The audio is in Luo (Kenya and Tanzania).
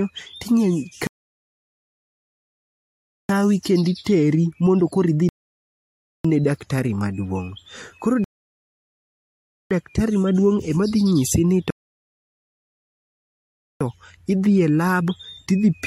ti nya kawi kendo iteri mondo koro idhi ine daktari maduong'. Koro daktari maduong' ema dhi nyisi ni to idhi e lab, to idhi